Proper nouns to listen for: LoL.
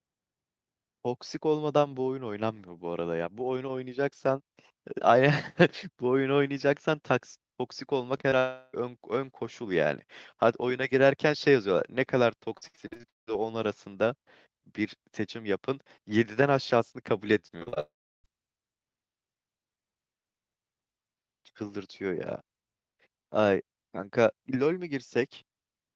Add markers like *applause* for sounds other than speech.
toksik olmadan bu oyun oynanmıyor bu arada ya. Bu oyunu oynayacaksan Aynen *laughs* bu oyunu oynayacaksan taks- toksik olmak herhalde ön, ön koşul yani. Hadi oyuna girerken şey yazıyorlar. Ne kadar toksiksiniz bir ile 10 arasında bir seçim yapın. Yediden aşağısını kabul etmiyorlar Çıldırtıyor ya. Ay kanka LoL mü girsek?